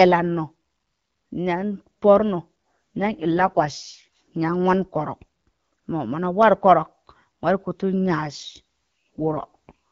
lannọ nyaan pọdụnọ nyaan yịl la kwaz nyaan waan kọrọk mọ mọna ụwar kọrọk nwarẹ kọtụn yaịz wụdọ